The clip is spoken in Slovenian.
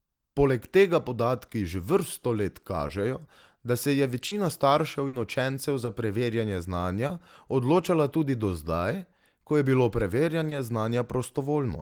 Poleg tega podatki že vrsto let kažejo, da se je večina staršev in učencev za preverjanje znanja odločala tudi do zdaj, ko je bilo preverjanje znanja prostovoljno.